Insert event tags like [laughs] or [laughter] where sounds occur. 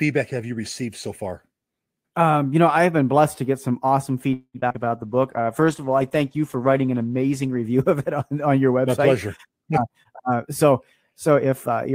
feedback have you received so far? Um, you know, I have been blessed to get some awesome feedback about the book. Uh, first of all, I thank you for writing an amazing review of it [laughs] on, on your website. My pleasure. uh, uh, so, so if uh,